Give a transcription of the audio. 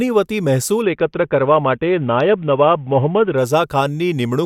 વતી મહેસૂલ એકત્ર કરવા માટે નાયબ નવાબ મોહમ્મદ રઝા ખાનની નિમણૂક